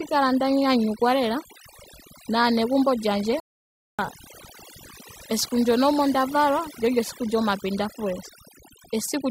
kala nda nyanyukwa lela naanegumbo lyandje oshoka esiku moka omo nda valwa lyo olyo esiku lyomapendafule. Esiku